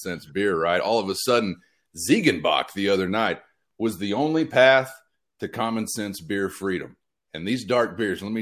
sense beer, right? All of a sudden, Ziegenbock the other night was the only path to common sense beer freedom. And these dark beers, let me